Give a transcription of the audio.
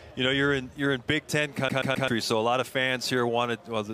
you know, you're in you're in Big Ten country, so a lot of fans here wanted. Well, there's